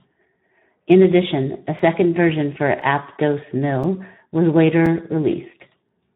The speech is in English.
In addition, a second version for "Ape Dos Mil" was later released.